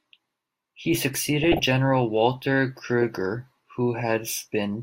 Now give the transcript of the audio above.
He succeeded general Walter Krueger, who has been